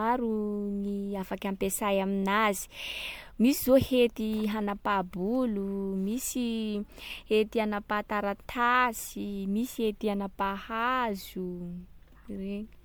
maro gny afaky ampiasay aminazy. Misy zao hety hanapaha-bolo, misy hety hanapaha taratasy, misy hety hanapha hazo, regny.